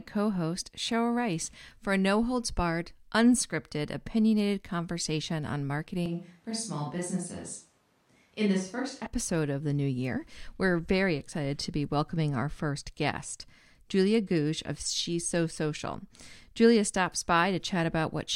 co host, Cheryl Rice, for a no holds barred, unscripted, opinionated conversation on marketing for small businesses. In this first episode of the new year, we're very excited to be welcoming our first guest. Julia Gouge of She's So Social. Julia stops by to chat about what